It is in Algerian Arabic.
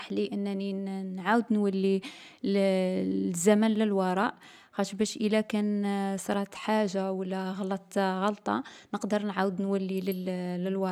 أنني نـ نعاود نولي لـ الزمن للوراء، خاطش باش إلا كان صرات حاجة و لا غلطت غلطة، نقدر نعاود نولي للـ للوراء